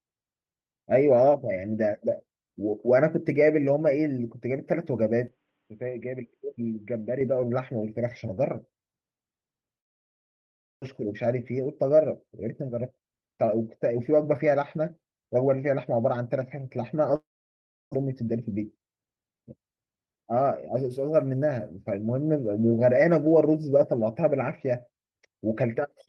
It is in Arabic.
ايوه اه يعني ده ده و... وانا كنت جايب اللي هم ايه اللي كنت جايب الثلاث وجبات كنت جايب الجمبري بقى واللحمه والفراخ عشان اجرب بتشكر ومش عارف ايه قلت اجرب يا ريتني جربت طيب، وكت- وفي وجبه فيها لحمه الوجبه اللي فيها لحمه عباره عن ثلاث حتت لحمه اللي امي بتداني في البيت اه عايز اصغر منها فالمهم وغرقانه جوه الرز بقى طلعتها بالعافيه وكلتها